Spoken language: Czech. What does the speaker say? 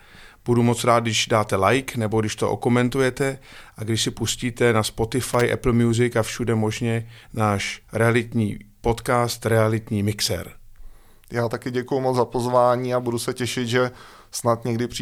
Budu moc rád, když dáte like nebo když to okomentujete a když si pustíte na Spotify, Apple Music a všude možně náš realitní podcast Realitní mixer. Já taky děkuji moc za pozvání a budu se těšit, že snad někdy